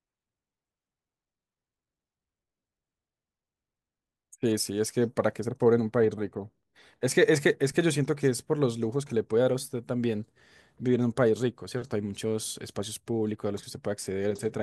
Sí, sí, es que ¿para qué ser pobre en un país rico? Es que, es que, es que yo siento que es por los lujos que le puede dar a usted también vivir en un país rico, ¿cierto? Hay muchos espacios públicos a los que usted puede acceder, etcétera.